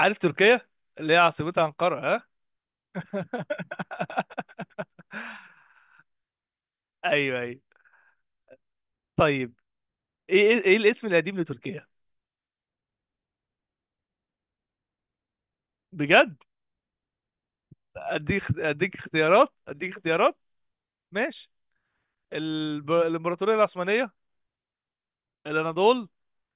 عارف تركيا اللي هي عاصمتها أنقرة ها ايوه ايوه طيب ايه ايه إيه الاسم القديم لتركيا بجد اديك اديك اختيارات اديك اختيارات ماشي الب... الامبراطوريه العثمانيه الاناضول